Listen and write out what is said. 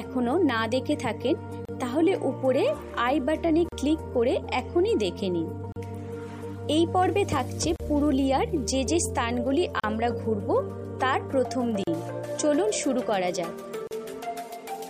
এখনও না দেখে থাকেন তাহলে উপরে আই বাটনে ক্লিক করে এখনই দেখে নিন এই পর্বে থাকছে পুরুলিয়ার যে যে স্থানগুলি আমরা ঘুরব তার প্রথম দিন চলুন শুরু করা যাক